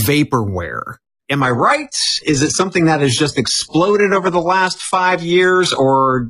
vaporware. Am I right? Is it something that has just exploded over the last five years, or